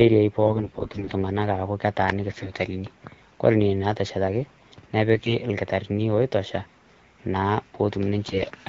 eriaii pookin peetum ltungana aaku ketaaniki sipitalini, kore nenia naateshetaki nepiki irkitarini oitosha naa peetum ninche